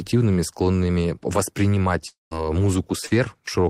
сенситивными, склонными воспринимать э, музыку сфер в широком